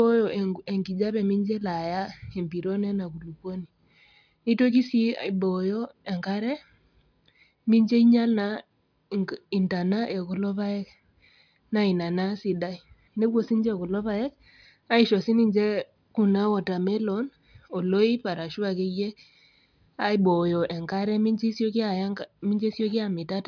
neibooyo enkijape mincho elo aaya empiron ena kulupuoni nitoki sii aibooyo enkare nijio ainyia naa intaina ekulo payek naa ina naa sidai nepuo sinche kulo payek aisho sininche kuna watermelon arashu akeyie aibooyo enkare mincho esioki aaya enka mincho esioki amita